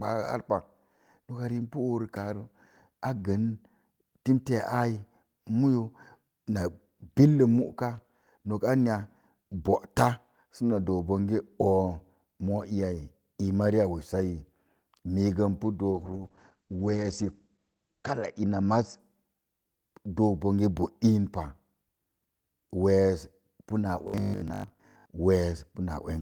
arpa. Noka riik npu orəkaa rə, a gən timteya ai mayo, na billə mu'ka nok anmya bo'ta səna doo bonge o̱o̱ moo iyai ii mariya wessai yi. Mil gə npu dookrə, weesi ina maz doog bonge ɓo iinpa, wees puna uekəna wees puna